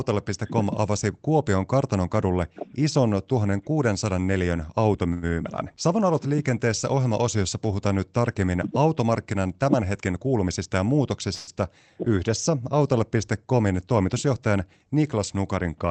autolle.com avasi Kuopion Kartanon kadulle ison 1604 automyymälän. Savon alot liikenteessä ohjelmaosiossa puhutaan nyt tarkemmin automarkkinan tämän hetken kuulumisista ja muutoksista yhdessä autolle.comin toimitusjohtajan Niklas Nukarin